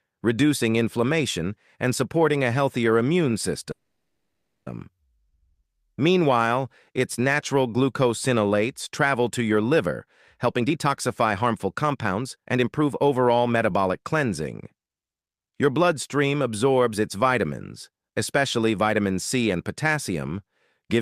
reducing inflammation, and supporting a healthier immune system. Meanwhile, its natural glucosinolates travel to your liver, helping detoxify harmful compounds and improve overall metabolic cleansing. Your bloodstream absorbs its vitamins, especially vitamin C and potassium,